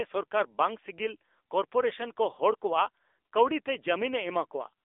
ᱥᱚᱨᱠᱟᱨ ᱵᱟᱝ ᱥᱤᱜᱤᱞ ᱠᱚᱨᱯᱳᱨᱮᱥᱚᱱ ᱠᱚ ᱦᱚᱲ ᱠᱚᱣᱟᱜ ᱠᱟᱹᱣᱰᱤ ᱛᱮ ᱡᱟᱹᱢᱤᱱᱮ ᱮᱢᱟ ᱠᱚᱣᱟ,